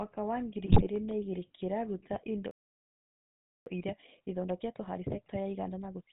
mwaka wa ngiri igĩrĩ kĩraruta indo iria ithondekagwo harĩ cekita ya iganda na